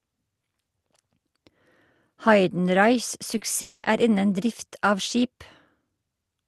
Heidenreichs suksess er innen drift av skip.